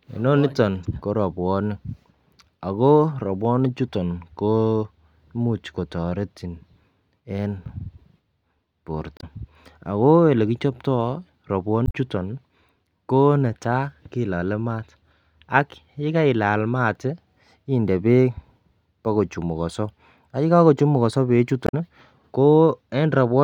Inoniton ko robwonik ako robwonik chuton ko imuch kotoretin en borto ako elekichoptoo robwonik chuton ko netaa kilole maat ak yekailal maat ih inde beek bokochumukonso ak yekakochumukonso beechuton ih ko en robwonik